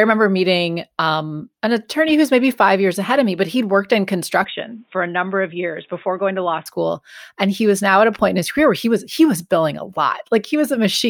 remember meeting um, an attorney who's maybe five years ahead of me, but he'd worked in construction for a number of years before going to law school, and he was now at a point in his career where he was he was billing a lot, like he was a machine.